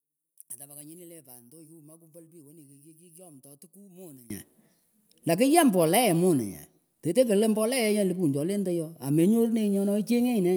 atah pakahnyinileh pandoy kuumoh kupal pich weni ki kiki kiyomtoh tukuh monah nyah takiyam mbolea monahnyah teeth kalah mbolea ehh elipuh cholendey ooh amenyornenyonah ichengenenyah.